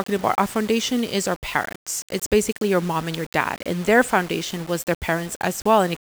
talking about, our foundation is our parents. It's basically your mom and your dad, and their foundation was their parents as well, and it